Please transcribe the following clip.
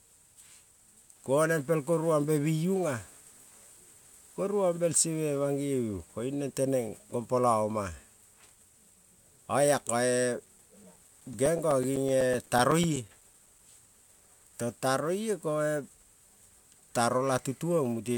goneng pel koruambe bi iung-a, koruambel se me mang-geving koiung neng teneng gompola oma-a, oia ko geng-ga ging taroie, tong taroie ko-e taro la tutuong mute